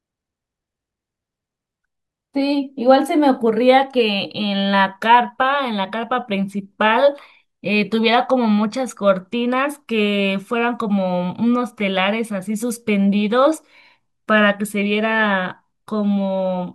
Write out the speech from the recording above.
Sí, igual se me ocurría que en la carpa, en la carpa principal, eh, tuviera como muchas cortinas que fueran como unos telares así suspendidos para que se viera como,